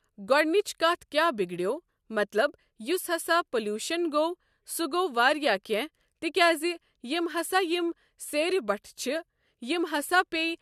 گۄٕٚڑنِچ کَتھ کیاہ بِگڑیو مطلب یُس ہسا پوٚلُوشن گوٚو سُہ گوٚو واریاہ کیٚنہہ تِکیازِ یِم ہسا یِم سیرِ بَٹھٕ چھِ یِم ہسا پیٚیہِ